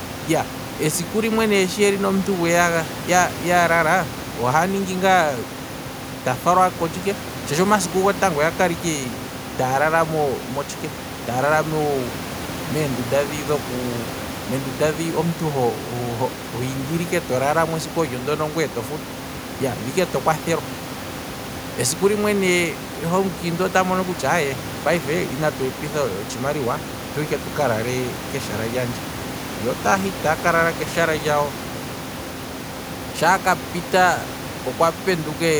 yo esiku limwe yeli nomuntugwe ya lala, oha ningi ngaa ne ta falwa kotshike, shaashi omasiku gotango oya kala ike taya lala motshike, taya lala meendunda dhi dhoku, taya lala meendunda dhi omuntu hwiindile ike to lalamo esiku ndono omuntu to futu, esiku limwe ne he omukiintu ota mono kutya inatu epitha otshimaliwa, tuhe ike tuka lale keshala lyandje, yo otaahi taa kala keshala lyawo, sho aka pita, okwa penduka eli